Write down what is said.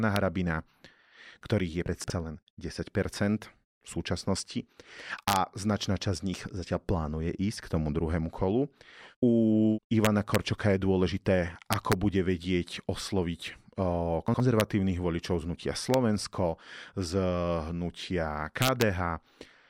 Harabina, ktorých je predsa len 10% v súčasnosti a značná časť z nich zatiaľ plánuje ísť k tomu druhému kolu. U Ivana Korčoka je dôležité, ako bude vedieť osloviť konzervatívnych voličov z hnutia Slovensko, z hnutia KDH,